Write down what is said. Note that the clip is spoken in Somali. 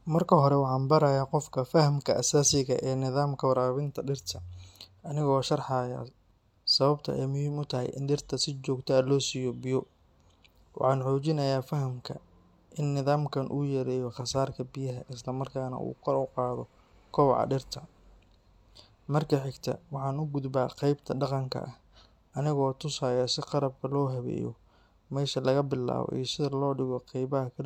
Marka hore waxaan barayaa qofka fahamka aasaasiga ah ee nidaamka waraabinta dhirta, anigoo sharxaya sababta ay muhiim u tahay in dhirta si joogto ah loo siiyo biyo. Waxaan xoojinayaa fahamka in nidaamkaan uu yareeyo khasaarka biyaha isla markaana uu kor u qaado koboca dhirta. Marka xigta, waxaan u gudbaa qeybta dhaqanka ah, anigoo tusaya sida qalabka loo habeeyo, meesha laga bilaabo iyo sida loo dhigo qaybaha kala